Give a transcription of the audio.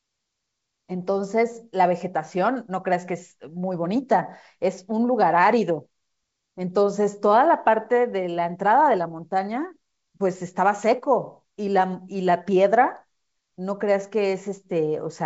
Entonces, la vegetación, no creas que es muy bonita, es un lugar árido. Entonces, toda la parte de la entrada de la montaña, pues estaba seco y la, y la piedra, no creas que es este, o